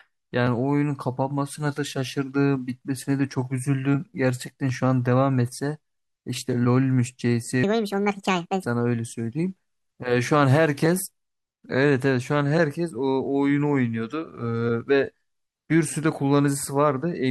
Yani o oyunun kapanmasına da şaşırdım, bitmesine de çok üzüldüm. Gerçekten şu an devam etse işte LoL'müş, CS:GO'ymuş onlar hikaye. Ben sana öyle söyleyeyim. Ee, şu an herkes evet evet şu an herkes o, o oyunu oynuyordu Ee, ve bir sürü de kullanıcısı vardı.